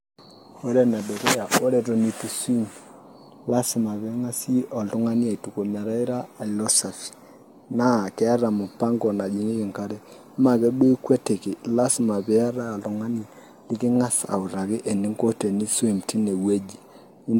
Ore enedukuya ore eton itu swim lasima pee eng'as oltung'ani aituku metaa ira safi naa keeta mpango najing'ieki enkare maa ajeduo ikuetiki lasima pee iata oltung'ani liking'as autaki eninko teniswim tineweui,